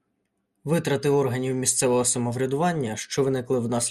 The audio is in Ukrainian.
Витрати органів місцевого самоврядування, що виникли внаслідок